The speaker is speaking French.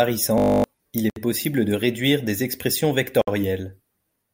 barycentre, il est possible de réduire des expressions vectorielles.